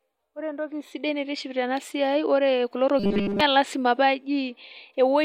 ore entoki sidai naitiship tena siai, ore kulo tokitin imme lasima paa ewueji